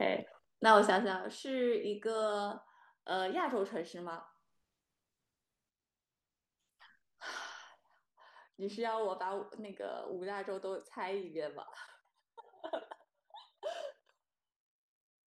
那我想想，是一个呃亚洲城市吗？你是要我把那个五大洲都猜一遍吗？